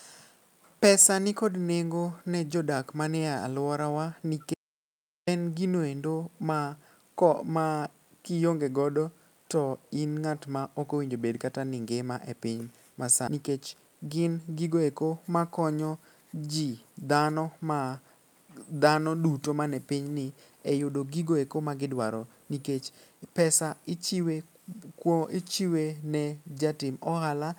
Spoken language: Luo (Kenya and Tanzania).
pesa nikod nengo ne jodak mane aluorawa nikech en gino endo ma ko ma kionge godo to in ng'at ma okowinjo bed kata ni ngima e piny masani, nikech gin gigo eko makonyo jii , dhano ma dhano duto man e pinyni e yudo giko eko ma gidwaro .Nikech pesa ichiwe kuo ichiwe ne jatim ohala